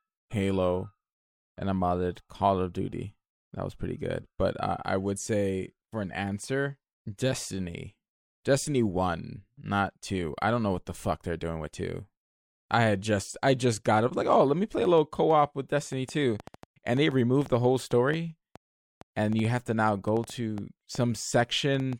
halo and I modded Call of Duty. That was pretty good. But uh, I would say for an answer, Destiny. Destiny 1, not 2. I don't know what the fuck they're doing with 2. I had just I just got up like, "Oh, let me play a little co-op with Destiny 2." And they removed the whole story and you have to now go to some section